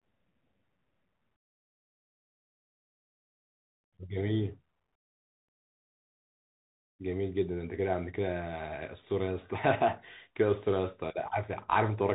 جميل جميل جدا انت كده عندك كده اسطوره يا اسطى كده اسطوره يا اسطى لا، عارف عارف انت وراك